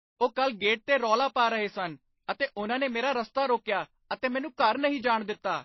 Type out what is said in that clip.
ਉਹ ਕੱਲ੍ਹ ਗੇਟ 'ਤੇ ਰੌਲਾ ਪਾ ਰਹੇ ਸਨ ਅਤੇ ਉਹਨਾਂ ਨੇ ਮੇਰਾ ਰਸਤਾ ਰੋਕਿਆ, ਅਤੇ ਮੈਨੂੰ ਘਰ ਨਹੀਂ ਜਾਣ ਦਿੱਤਾ!